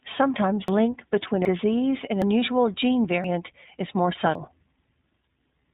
Sometimes link between a disease and unusual gene variant is more subtle.